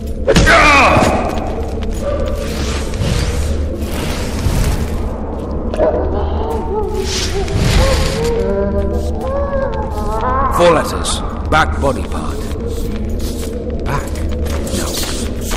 Four letters. Back body part.